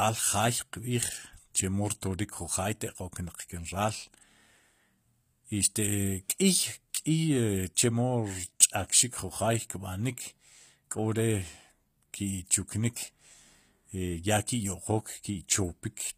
raal jaay qb'iij chemo rtorik jun jaay teq okna'qken raal ite'k'iy, k'iy chemo rch'akxik jun jaay kb'anik k'ore ki'chuknik, ya ki'yo'qook ki'chopik